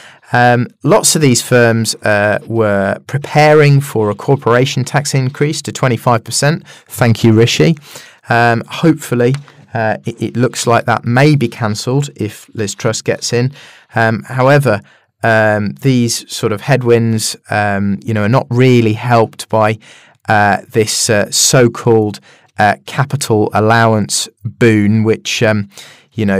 Um, lots of these firms uh, were preparing for a corporation tax increase to 25%. Thank you, Rishi. Um, hopefully, uh, it, it, looks like that may be cancelled if Liz Truss gets in. Um, however, um, these sort of headwinds, um, you know, are not really helped by uh, this uh, so-called uh, capital allowance boon, which um, you know,